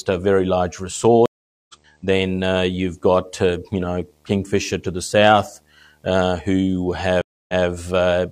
a very large resource. Then uh, you've got, uh, you know, Kingfisher to the south, who have